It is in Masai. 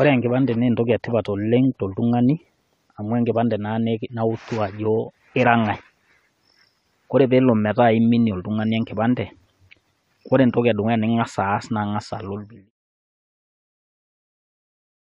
enkipande naa entoki e tipat oleng toltung'ani, amu enkipande naa nautu ajo ira ng'ai. Ore peelo metaa iminie oltung'ani enkipande, ore entoki edukuya ning'as aas naa ilo ilpilisi nilo aireport